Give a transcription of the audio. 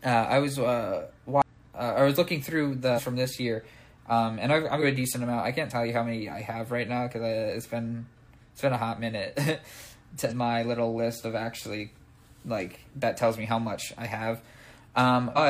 uh, I was uh, Uh, I was looking through the from this year, um, and I've I've a decent amount. I can't tell you how many I have right now because uh, it's been it's been a hot minute t- my little list of actually like that tells me how much I have. Um,